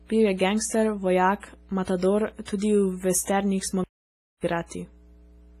Bil je gangster, vojak, matador, tudi v vesternih smo igrati.